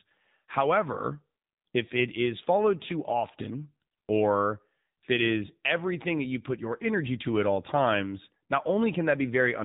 However, if it is followed too often, or if it is everything that you put your energy to at all times, not only can that be very